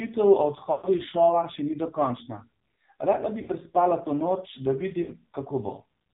Odločitev o odhodu iz šova še ni dokončna: 'Rada bi prespala to noč, da vidim, kako bo.